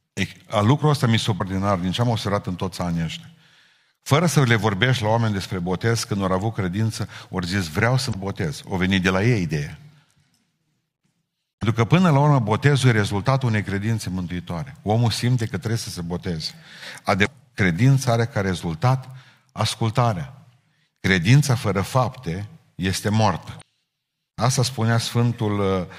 Lucrul ăsta mi s-a, extraordinar din ce am observat în toți anii ăștia. Fără să le vorbești la oameni despre botez, când au avut credință, au zis, vreau să botez. O venit de la ei ideea. Pentru că până la urmă botezul e rezultatul unei credințe mântuitoare. Omul simte că trebuie să se boteze. credință are ca rezultat ascultarea. Credința fără fapte este moartă. Asta spunea Sfântul uh,